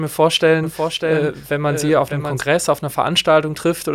mir vorstellen, äh, wenn man sie auf einem Kongress, auf einer Veranstaltung trifft oder